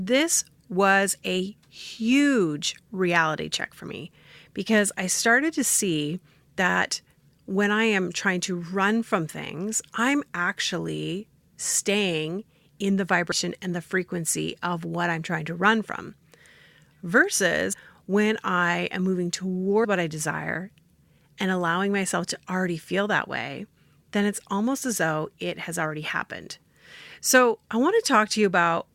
This was a huge reality check for me because I started to see that when I am trying to run from things, I'm actually staying in the vibration and the frequency of what I'm trying to run from. Versus when I am moving towards what I desire and allowing myself to already feel that way, then it's almost as though it has already happened. So, I want to talk to you about